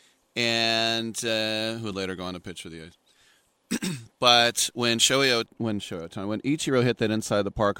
and uh, who would later go on to pitch for the A's. but when Shohei, when Shohei, when Ichiro hit that inside the park